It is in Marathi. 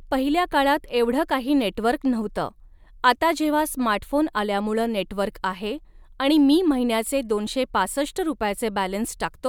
पहिल्या काळात एवढं काही नेटवर्क नव्हतं, आता जेव्हा स्मार्टफोन आल्यामुळं नेटवर्क आहे आणि मी महिन्याचे दोनशे पासष्ट रुपयाचे बॅलन्स टाकतो